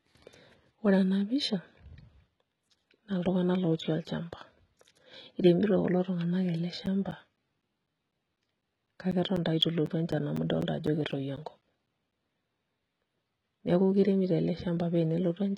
Ore ena pisha naa iltung'anak lootii olchamba, iremito kulo tung'anak ele shamba kake eton taa itu elotu enchan amu idol ajo ketoyio enkop neeku kiremiito ele shamba ore pee elotu